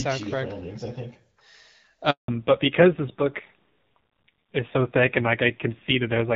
sound correct? Endings, I think. Um, but because this book is so thick, and like I can see that there's like